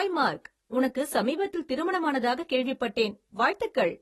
Mark! உனக்கு சமீபத்தில் திருமணமானதாகக் கேள்விப்பட்டேன்! வாழ்த்துகள்!